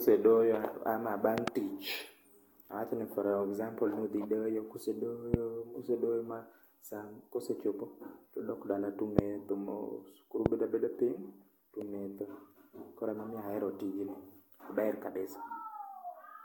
kosedoyo bang' tich awach ni for example kodhi doyo, kose doyo ma saa kose chopo koro odok dala mos koro obedo abeda piny to ometho. Koro ema omiyo ahero tijni. Ober kabisa.